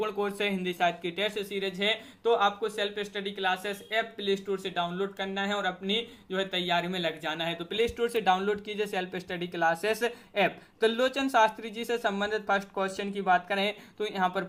course है हिंदी साहित्य की टेस्ट सीरीज है तो आपको self study classes app play store से डाउनलोड करना है और अपनी जो है तैयारी में लग जाना है तो प्ले स्टोर से डाउनलोड कीजिए self study classes app Trilochan तो शास्त्री जी से संबंधित फर्स्ट क्वेश्चन की बात करें तो यहाँ पर